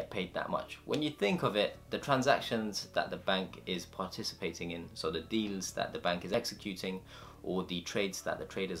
paid that much? When you think of it, the transactions that the bank is participating in, so the deals that the bank is executing or the trades that the traders